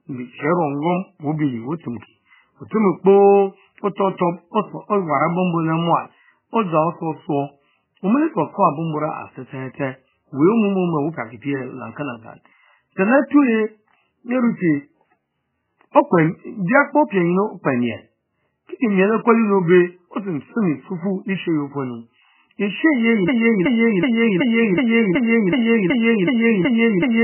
Lebeshic arum rum weh store obili oma tshem benpro, otshamokpo, otrop trop owan abun-borr leh musl Odzan sourh sorrh, Omelie Sorrh Josh abun bor aha tse the the, weh ome mon mes opiati Pien Lenkan-la-kan; nten ature bea chie, biakpo Kikie miel ah kwelke leben otshem окренути, ekpe miel, tshen efufu eyje Laba bienyin ebenque ebernyin leshieye ofuenu, Eshieh eyie